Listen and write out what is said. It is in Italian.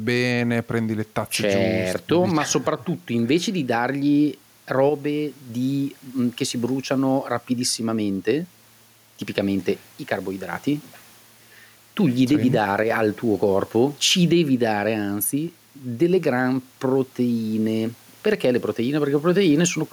bene, prendi le tazze Certo, giuste, ma soprattutto invece di dargli robe di, che si bruciano rapidissimamente, tipicamente i carboidrati, tu gli devi sì. dare al tuo corpo, ci devi dare anzi, delle gran proteine. Perché le proteine? Perché le proteine sono